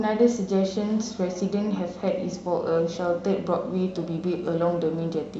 another suggestions resident have had is for a sheltered boardwalk to be built along the main jetty